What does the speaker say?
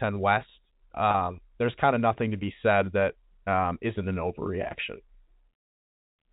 Ten West, um, there's kind of nothing to be said that um, not an overreaction.